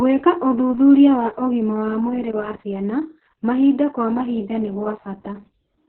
Gwĩka ũthuthuria wa ũgima wa mwĩrĩ wa ciana mahinda kwa mahinda nĩ gwa bata.